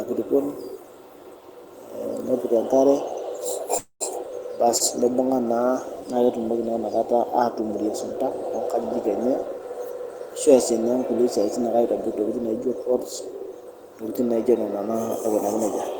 kulukuoni ee, nepik enkare nibung'a naa naaketumoki naa ina kata aatumurie isunta oonkajijik enye, ashu easie inkulie siatin aitobir intokitin naijo cs[pots]cs intokitin naijo nena aiko taa nejia.